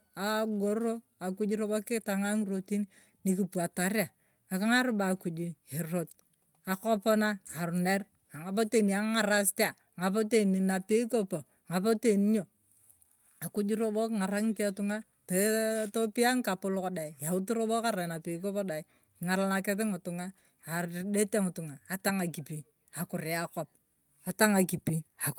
akigoro akuj robo tong'aa ng'irotenii lu kipwatarae tangaa robo akujuu erot, akwaap nae aruner ang'opae taani ng'a ng'arasitia angop tani napei kopo nng'op taani iny'o akuj robo king'arak ng'ikeo tungaa topia ng'ikapolok dae yautu robo karai napei kopo dae king'alanakisi ng'itungaa anidete ng'itungaa ata ng'akipii akuree akwaap ata ng'akipii